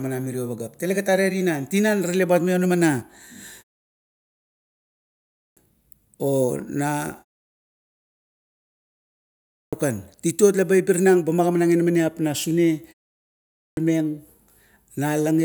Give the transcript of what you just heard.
magimanang mirio pageap, talegat are tinan, tinan ga tale buat maionama o na karuka. Titot ba i birnung ba magimarang inamaniap na sune, meng na alang